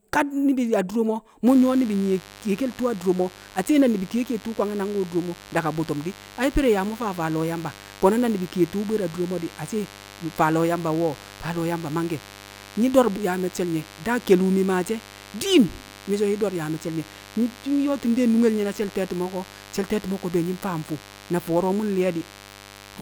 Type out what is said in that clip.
a̱dṵro̱mo̱ mṵ nyṵwo̱ ni̱bi̱ chṵwo̱ nke̱ke̱le̱ tṵṵ a̱ dṵro̱mo̱, na̱ ni̱bi̱ kye̱-kye̱ tṵṵ kwa̱ngye̱ a̱dṵro̱mo̱ a̱te̱ti̱me̱ di̱ na̱ mṵngya̱ cha̱ng ya̱mba̱ di̱ ya̱mṵya̱ng fa̱a̱ kṵṵle̱ ya̱mba̱ fo̱no̱ na̱ ni̱bi̱ kye̱ tṵṵ bwi̱i̱r di̱ ya̱mṵ fa̱fa̱ lo̱o̱ ya̱mba̱? ma̱mṵ fa̱a̱ fa̱lo̱o̱ ya̱mba̱ ma̱ngye̱ nyi̱ do̱o̱r ya̱a̱ me̱che̱l nyo̱ da̱a̱ ke̱li̱wṵ mi̱ ma̱che̱ di̱i̱n mi̱cho̱nyi̱ do̱r ya̱ me̱ce̱he̱l nye̱ nyi̱ yo̱ti̱nde̱ e̱bdi̱r le̱ nye̱ a̱ dṵr che̱le̱ te̱ti̱me̱ko̱. na̱ fo̱ro̱ mṵdi̱ka̱ng li̱ye̱di̱